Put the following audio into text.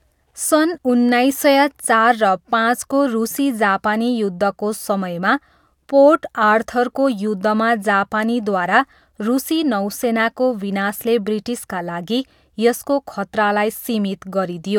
सन् उन्नाइस सय चार र पाँचको रुसी जापानी युद्धको समयमा पोर्ट आर्थरको युद्धमा जापानीद्वारा रुसी नौसेनाको विनाशले ब्रिटिसका लागि यसको खतरालाई सीमित गरिदियो।